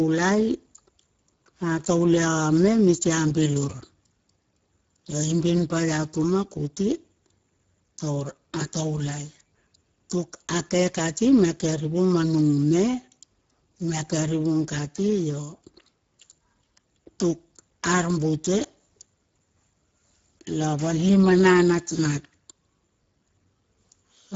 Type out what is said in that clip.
taulai. A taule a me miti a bilur. Ai bunpa ia atuma kuti taura taulai. Tuk ake kati mia kear. Vung ma nung me mia keari vung kati io tuk arbute lava lima na natnat.